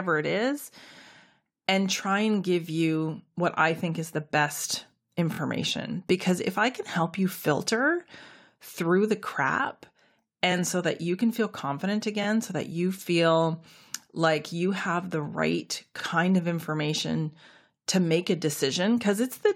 it is and try and give you what I think is the best information. Because if I can help you filter through the crap and so that you can feel confident again, so that you feel like you have the right kind of information to make a decision, because it's the